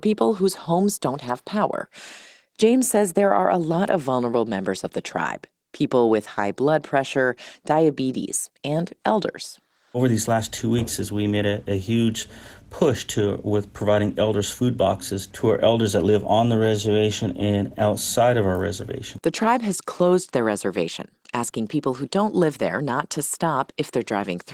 people whose homes don't have power. James says there are a lot of vulnerable members of the tribe people with high blood pressure, diabetes, and elders. Over these last two weeks, as we made a, a huge push to with providing elders food boxes to our elders that live on the reservation and outside of our reservation. The tribe has closed their reservation, asking people who don't live there not to stop if they're driving